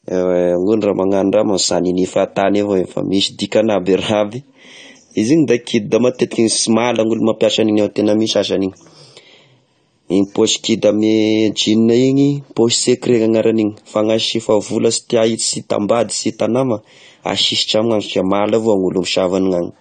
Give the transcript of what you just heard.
Io ndra magnaon-drahy sy hagniny fahatagny avao io, fa misy dikagny aby io raha aby izy igny da kidy da matetika izy sy mahalagny olo mampiasa agniny ao, tena misy aza ny igny pôsy kidy amy jeans igny pôsy secret agnaraniny, fagnasiafa vola sy tia sy hitam-bady, sy hita nama, asisitrao amy ao izy, mahala avao olo misava ny agny.